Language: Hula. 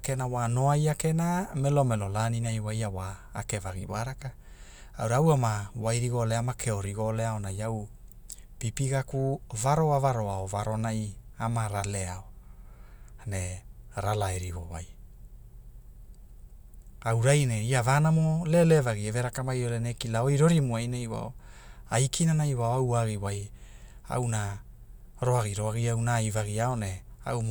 akena wa no ai akena melo melo laninai wa ia wa, ake vagi wa raka, aurai au ama, wai rigo ole ama keo rigo ole aonai au, pipigaku, varo a varoao varonai, ama raleao, ne, rala e rigo wai, aurai ne ia vanamo, lele vagi eve rakamai ole ne e ekilao oi rorimuai neiwao, aikina naiwao au a agi wai, auna, roagi roagi auna a aivagiao ne, au